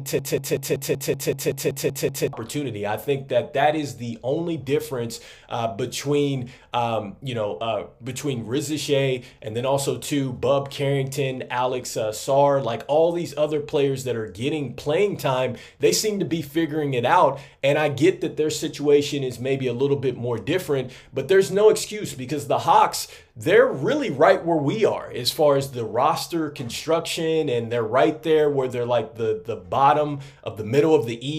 opportunity. I think that that is the only difference uh, between um, you know uh, between Risacher and then also to Bub Carrington, Alex uh, Sarr, like all these other players that are getting playing time. They seem to be figuring it out, and I get that their situation is maybe a little bit more different, but there's no excuse because the Hawks they're really right where we are as far as the roster construction, and they're right there where they're like the the bottom of the middle of the